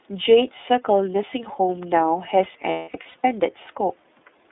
Jade Circle nursing home now has an expanded scope